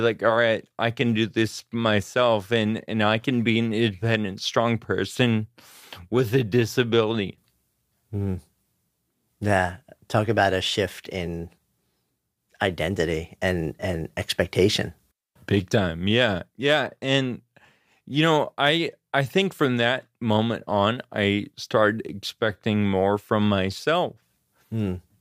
like, all right, I can do this myself and and I can be an independent, strong person with a disability. Mm. Yeah, talk about a shift in identity and and expectation. Big time. Yeah. Yeah, and you know, I I think from that moment on, I started expecting more from myself. Hmm.